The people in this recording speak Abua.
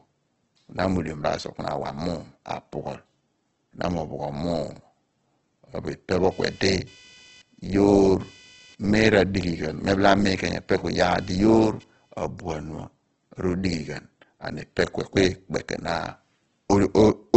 na m'ohleom rice pho ku na wa muum apughol na m'opugol muum ku ka bo ipe ku edi mi radighi ghan ku pe ke ku ikpe keeni